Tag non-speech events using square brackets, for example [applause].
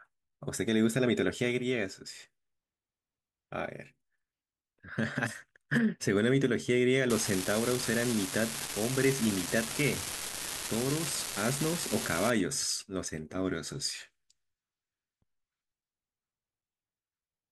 ¿A usted que le gusta la mitología griega, socio? A ver. [laughs] Según la mitología griega, los centauros eran mitad hombres y mitad ¿qué? Toros, asnos o caballos. Los centauros, socio.